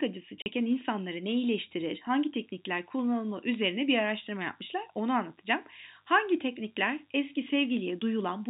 acısı çeken insanları ne iyileştirir, hangi teknikler kullanılma üzerine bir araştırma yapmışlar. Onu anlatacağım. Hangi teknikler eski sevgiliye duyulan bu